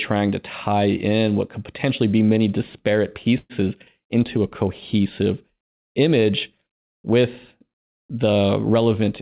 trying to tie in what could potentially be many disparate pieces into a cohesive image with the relevant